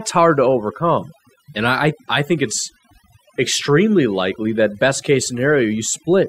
hard to overcome, and I I think it's extremely likely that best case scenario you split